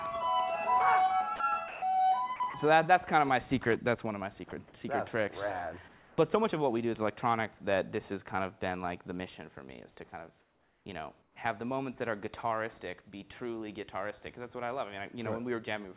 So that, that's kind of my secret, that's one of my secret, secret that's tricks. Rad. But so much of what we do is electronic that this has kind of been like the mission for me is to kind of, you know, have the moments that are guitaristic be truly guitaristic because that's what I love. I mean, I, you know, right. when we were jamming